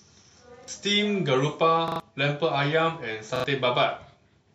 steamed garoupa Lemper Ayam and Satay Babat